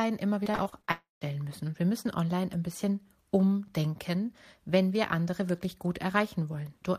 immer wieder auch einstellen müssen. Und wir müssen Online ein bisschen umdenken, wenn wir andere wirklich gut erreichen wollen. Du